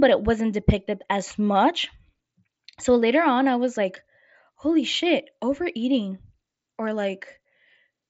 but it wasn't depicted as much. So later on I was like holy shit, overeating or like